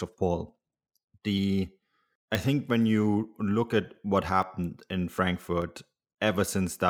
fall. The I think when you look at what happened in Frankfurt ever since